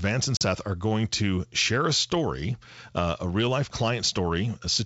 Vance and Seth are going to share a story, uh, a real life client story, a